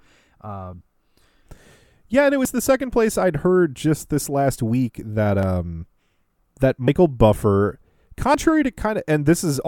um, yeah, and it was the second place I'd heard just this last week that um, that Michael Buffer, contrary to kind of, and this is